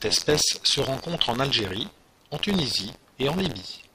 espèce se rencontre en Algérie, en Tunisie et en Libye.